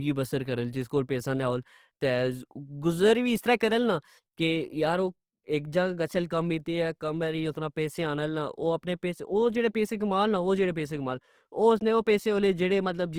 بسر کرن جس کول پیسا ناہول تہ گزر وی اس طرع کرن نا اک جال گچھن کم کیتا اے او اپنا پیسا آنن نا او اپنے پیسے او جیڑے پیسے کمان نا او جیڑے پیسے کمال او اسنے او آلے پیسے ہول لے جیڑے اسنے